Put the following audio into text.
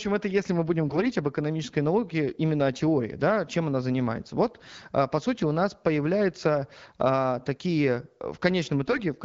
общем, это если мы будем говорить об экономической науке, именно о теории, да, чем она занимается. Вот, а, по сути, у нас появляются а, такие, в конечном итоге, в